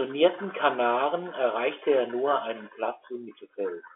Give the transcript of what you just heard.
ambitionierten Kanaren erreichte er nur einen Platz im Mittelfeld.